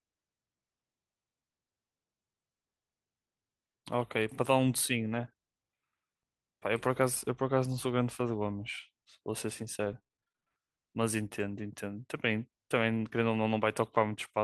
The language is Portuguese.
Ok, para dar um docinho, né? Pá, eu por acaso, eu por acaso não sou grande fã de gomas, vou ser sincero. Mas entendo, entendo. Também, também, querendo ou não, não vai-te ocupar muito espaço